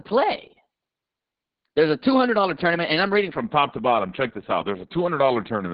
play. There's a $200 tournament, and I'm reading from top to bottom. Check this out. There's a $200 tournament,